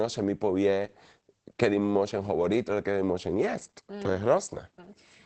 že mi povie, kedy môžem hovoriť, ale kedy môžem jesť. Mm. To je hrozné. Mm.